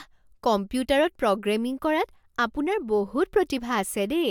কম্পিউটাৰত প্ৰগ্ৰেমিং কৰাত আপোনাৰ বহুত প্ৰতিভা আছে দেই।